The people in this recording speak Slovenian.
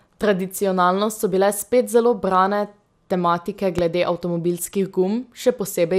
Tradicionalno so bile spet zelo brane tematike glede avtomobilskih gum, še posebej